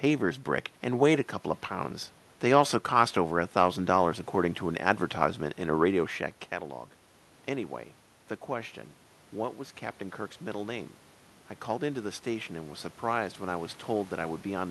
paver's brick and weighed a couple of pounds. They also cost over a $1,000 according to an advertisement in a Radio Shack catalog. Anyway, the question what was Captain Kirk's middle name? I called into the station and was surprised when I was told that I would be on the air